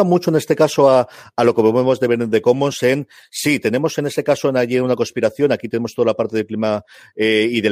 mucho en este caso a, a lo que vemos de ver de Commons en, sí, tenemos en este caso en allí una conspiración, aquí tenemos toda la parte del clima eh, y del